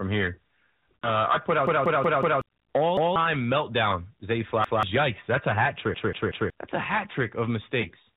from here. Uh, I put out during the game all time meltdown, Zay Flowers. Yikes, that's a hat trick. That's a hat trick of mistakes.